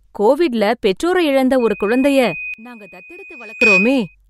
கோவிட்ல பெற்றோரை இழந்த ஒரு குழந்தைய நாங்க தத்து எடுத்து வளர்க்கறோமே...